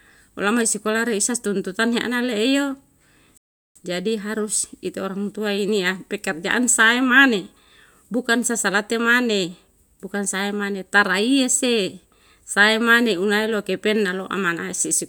olamai sekolah reisa si tuntutan heana le'e yo, jadi harus ite orang tua ini ya pekerjaan sae mane, bukan sasalate mane, bukan sae mane, taraiya se sae mane unai lo kepen na lo amanae si